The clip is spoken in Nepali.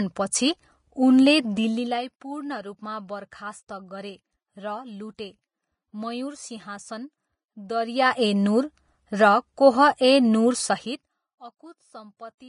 आक्रमणपछि, उनले दिल्लीलाई पूर्ण रूपमा बर्खास्त गरे र लुटे, मयुर सिंहासन, दरिया ए नुर, र कोह ए नुरसहित अकुत सम्पत्ति